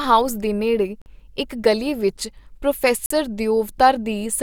house ਦੇ ਨੇੜੇ, ਇਕ ਗਲੀ ਵਿਚ, ਪ੍ਰੋਫੈਸਰ ਦਿਓਵਧਰ ਦੀ